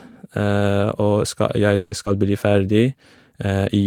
Og ska jeg skal bli ferdig i